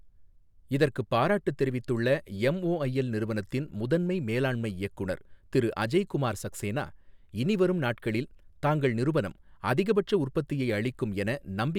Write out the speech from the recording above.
இதற்குப் பாராட்டு தெரிவித்துள்ள எம்ஒஐஎல் நிறுவனத்தின் முதன்மை மேலாண்மை இயக்குநர் திரு அஜய் குமார் சக்சேனா, இனிவரும் நாட்களில் தாங்கள் நிறுவனம், அதிகபட்ச உற்பத்தியை அளிக்கும் என